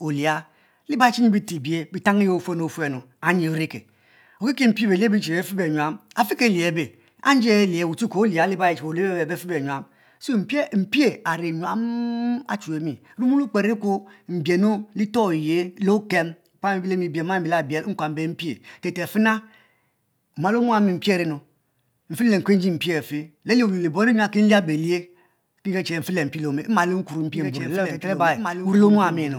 oha aba ayi bite ebiyie bitang eyi ofueno ofuenu, nyi iri ke okeke mpie belie abeche befe be nyuam afe ke lie be, nje alie weh tue ke ohia aba ayiche behe abe beh fe benyuam so mpie ari nyuam achumi nuomo le wukper ekuo mbieno lito eyi ayi le okem wa biki biel le te ti fenu ma le omeh owam mpie arinu mfe lenki nde mpie afe le ae iri nyam ki lia be be che mfe le mpie le omeh mmal mbuo te te te laba wuri le ome owaminu